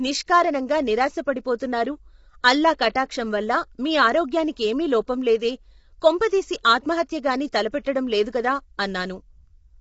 నిష్కారణంగా నిరాశపడి పోతున్నారు, అల్లా కటాక్షంవల్ల మీ ఆరోగ్యానికేమీ లోపంలేదే కొంపదీసి ఆత్మహత్యగాని తలపెట్టడం లేదుగద అన్నాను.